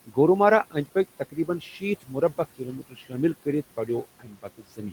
گورومارا أنٛدۍ پٔکۍ تقریباً شیتھ مربع کلوٗمیٹر شٲمِل کٔرِتھ بڑٮ۪و اَمہِ پتہٕ زمین۔